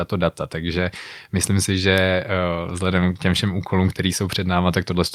tato data. Takže myslím si, že eh, vzhledem k těm všem úkolům, které jsou před náma, tak tohle